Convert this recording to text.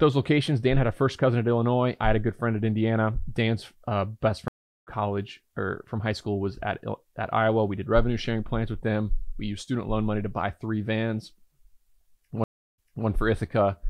those locations. Dan had a first cousin at Illinois. I had a good friend at Indiana. Dan's uh, best friend college or from high school was at at Iowa. We did revenue sharing plans with them. We used student loan money to buy three vans, one for Ithaca,